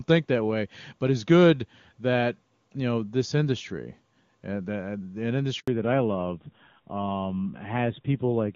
think that way. But it's good that you know this industry, uh, that, uh, an industry that I love, um, has people like